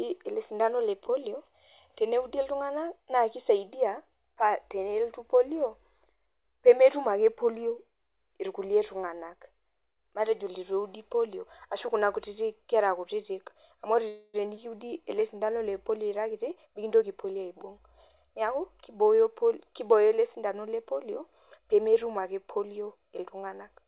aii ele sindano le polio teneudi iltung'anak naa keisaidia paa tenolotu polio nemetum ake polio irkulie tung'anak matejo ileitu eeudi polio ashuu kuna kutitik kera kutitik amu ore tenikiudi ele sindano le polio ira kiti mikintoki polio aibung niaku keibooyo ele sindano le polio peemetum ake polio iltung'anak